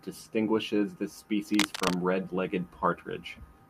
distinguishes this species from red-legged partridge.